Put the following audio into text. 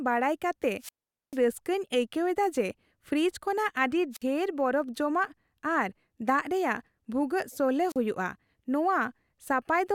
ᱵᱟᱰᱟᱭ ᱠᱟᱛᱮᱜ ᱨᱟᱹᱥᱠᱟᱹᱧ ᱟᱹᱭᱠᱟᱹᱣ ᱮᱫᱟ ᱡᱮ ᱯᱷᱨᱤᱡᱽ ᱠᱷᱚᱱᱟᱜ ᱟᱹᱰᱤ ᱰᱷᱮᱨ ᱵᱚᱨᱚᱯᱷ ᱡᱚᱢᱟᱜ ᱟᱨ ᱫᱟᱜ ᱨᱮᱭᱟᱜ ᱵᱷᱩᱜᱟᱹᱜ ᱥᱚᱞᱦᱮ ᱦᱩᱭᱩᱜᱼᱟ ᱼᱱᱚᱶᱟ ᱥᱟᱯᱟᱭ ᱫᱚ